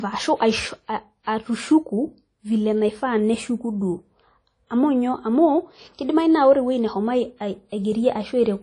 atushuku vile naifaa neshuku, amu kidimayu naa ore eweji neshomo